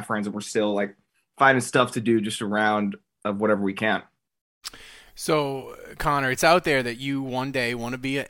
friends, and we're still like finding stuff to do just around of whatever we can. So, Connor, it's out there that you one day want to be an